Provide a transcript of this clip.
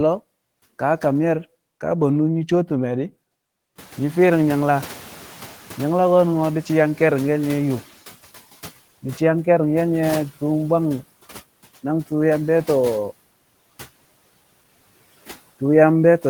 lo̱o̱ ka a kam ye̱r ka bwe̱ndu̱ nyi̱ so tu̱me̱ di̱ nyi̱ fi̱ri̱ng nyangla, nyangla ko̱no̱ di̱shi̱ yang ke̱ri̱ngke̱l nye̱ yoo di̱shi̱ yang ke̱ri̱ngke̱l nye̱ tu̱u̱ bwang nang tu̱u̱ yang be̱e̱to̱ tu̱u̱ yang